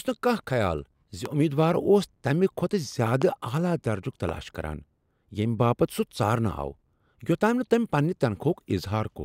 نہٕ كانہہ خیال زِ امیدوار اوس تمہ کھوتہٕ زیادٕ اعلی درجٕہ تلاش كران ییمہِ باپت سوٗ ژارنہٕ آو ، یوٚتام نہٕ تمۍ پنٛنہ تنخواہک اظہار کوٚر۔